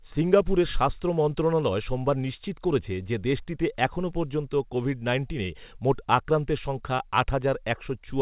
সিঙ্গাপুরের স্বাস্থ্য মন্ত্রণালয় সোমবার নিশ্চিত করেছে যে, দেশটিতে এখন পর্যন্ত কোভিড নাইন্টিনের মোট আক্রান্তের সংখ্যা আট হাজার একশো